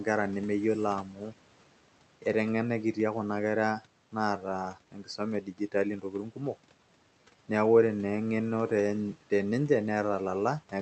onkera nemeyiolo amu eteng'enikitia kuna kera naata enkisuma e dijitali ntokitin kumok neeku ore naa eng'eno teninche netalala